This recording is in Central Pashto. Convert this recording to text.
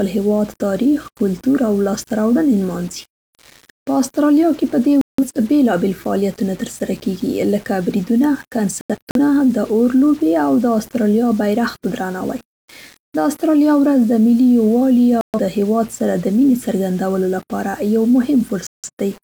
هېواد تاریخ، کلتور او لاسته راوړنې نمانځي. په آسټرالیا کې په دې بېلابېل فعالیتونه ترسره کیږي، لکه پریډونه، کنسرتونه، د اور لوبې او د آسټرالیا بیرغ ته درناوی. د آسترالیا ورځ د ملي یووالي د هېواد سره د مینې څرګندولو لپاره یو مهم فرصت دی